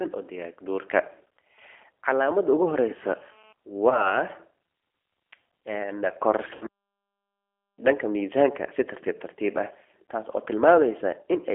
oo digaagduurka. Calaamada ugu horreysa waa kororka miisaanka si tartiib tartiib ah, taas oo tilmaamaysa in ay